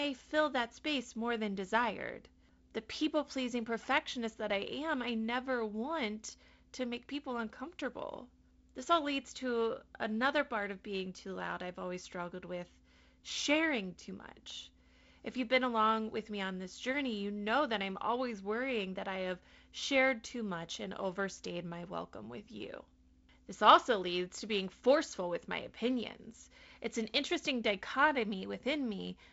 fill that space more than desired. The people pleasing perfectionist that I am, I never want to make people uncomfortable. This all leads to another part of being too loud I've always struggled with sharing too much. If you've been along with me on this journey, you know that I'm always worrying that I have shared too much and overstayed my welcome with you. This also leads to being forceful with my opinions. It's an interesting dichotomy within me